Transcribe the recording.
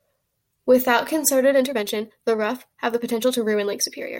Without concerted intervention, the ruffe have the potential to ruin Lake Superior.